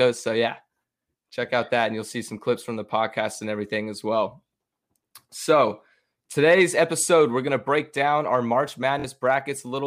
goes. So yeah, check out that and you'll see some clips from the podcast and everything as well. So, today's episode, we're going to break down our March Madness brackets a little